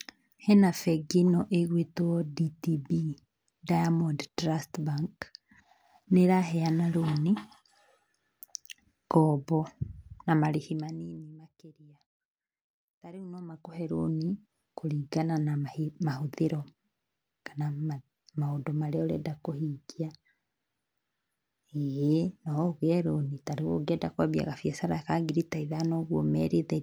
Hena bengi ĩno ĩgwĩtwo DTB, Diamond Trust Bank, nĩ ĩraheana rũni, ngombo na marĩhi manini makĩria. Ta rĩu no makũhe rũni kũringana na mahũthĩro kana maũndũ marĩa ũrenda kũhingia. ĩĩ no ũgĩe rũni ta rĩu ũngĩenda kwambia gabiacara ka ngiri ta ithano ũguo ũmerithĩrie